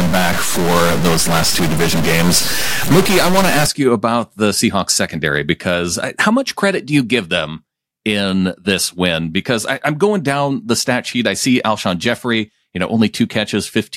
him back for those last two division games. Mookie, I want to ask you about the Seahawks secondary because I, how much credit do you give them in this win? Because I, am going down the stat sheet. I see Alshon Jeffery, you know, only two catches, 15